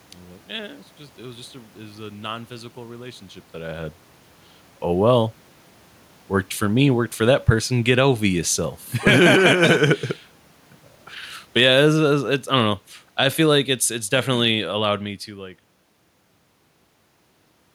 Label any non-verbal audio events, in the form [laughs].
I was like, eh, it's just it was just a it was a non physical relationship that I had. Oh well, worked for me, worked for that person. Get over yourself. [laughs] but yeah, it's, it's, it's I don't know. I feel like it's it's definitely allowed me to like